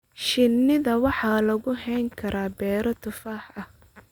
Shinida waxaa lagu hayn karaa beero tufaax ah.